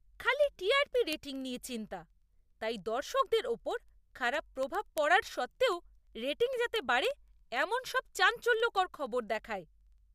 খালি TRP rating নিয়ে চিন্তা, তাই দর্শকদের ওপর খারাপ প্রভাব পড়ার সত্ত্বেও রেটিং যাতে বাড়ে এমন সব চাঞ্চল্যকর খবর দেখায়।